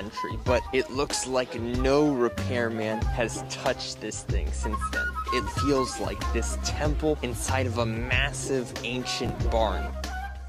century, but it looks like no repairman has touched this thing since then. It feels like this temple inside of a massive ancient barn.